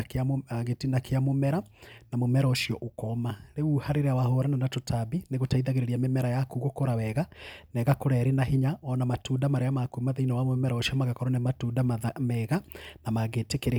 gĩtina kĩa mũmera, na mũmera ũcio ũkoma. Rĩu rĩrĩa wahũrana na tũtambi, nĩ gũteithagĩrĩria mĩmera yaku gũkũra wega, na ĩgakũra ĩrĩ na hinya,o na matunda marĩa makuuma thĩinĩ wa mũmera ũcio magakorũo nĩ matunda mega na mangĩĩtĩkĩrĩka